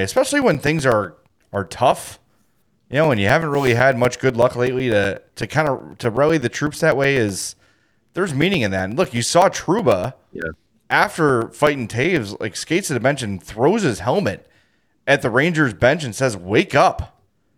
especially when things are are tough. You know, and you haven't really had much good luck lately to to kind of to rally the troops that way is there's meaning in that. And look, you saw Trouba yeah after fighting Toews, like skates to the bench and throws his helmet at the Rangers bench and says, "Wake up!"